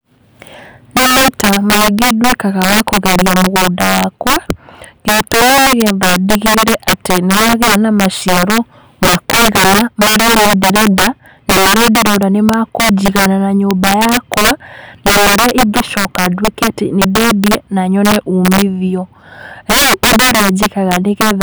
Nĩ maita maingĩ nduĩkaga wa kũgeria mũgũnda wakwa, gĩtũmi nĩgetha ndigĩrĩre atĩ nĩ wagĩa na maciaro makũigana marĩa niĩ ndĩrenda na marĩa ndĩrona nĩ makũnjigana na nyũmba yakwa, na marĩa ingĩ coka ndũĩke atĩ nĩ ndedia na nyone ũmithio. Rĩu ũndũ ũrĩa njĩkaga nĩgetha